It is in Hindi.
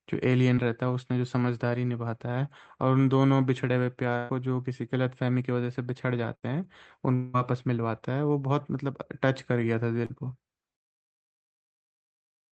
जो एलियन रहता है उसने जो समझदारी निभाता है और उन दोनों बिछड़े हुए प्यार को जो किसी गलतफहमी की वजह से बिछड़ जाते हैं वापस मिलवाता है वो बहुत मतलब टच कर गया था दिल को